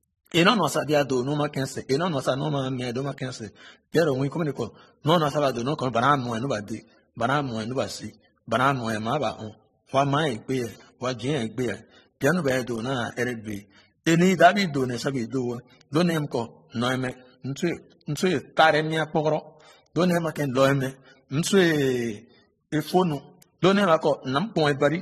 E naa nu sa bia doo nu ama ken seh e naa nu kɔ nua ama mya doo ama ken seh pya lo nwii kɔ mɛ nu ba dé ba naa muɛ nu ba si ba naa muɛ maa ba ɔɔ wa maa é gbe a wa zia é gbè pya nu bae doo naa ɛrɛ bee e nu i dap bi doo ne sa bi doo lo nee kɔ nuɛ mɛ m su ah msua a tarre mya kpoguro lo nee a kɔ mna on kpoa bari